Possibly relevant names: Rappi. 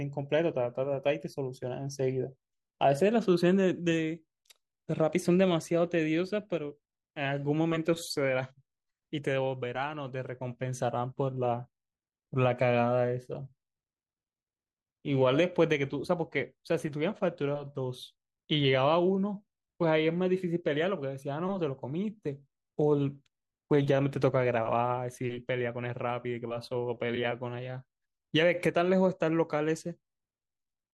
incompleto, ta, ta, ta, ta, y te solucionan enseguida. A veces las soluciones de, de, de Rappi son demasiado tediosas, pero en algún momento sucederá y te devolverán o te recompensarán por la, por la cagada esa. Igual después de que tú, o sea, porque, o sea, si tuvieran facturado dos y llegaba uno, pues ahí es más difícil pelearlo, porque decía, ah, no, te lo comiste, o el- pues ya no te toca grabar, decir, pelea con el Rappi, qué pasó, pelea con allá. Ya ves, ¿qué tan lejos está el local ese? O